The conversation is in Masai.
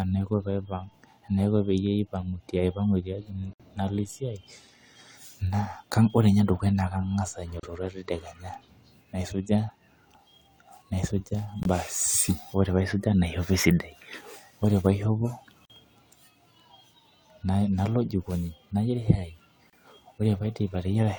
Ore enedukuya naa kangas ainyiototo tedekenya naisuja naishopo esidai oree pee aishopo nalo jikoni nayieri shai ore pidip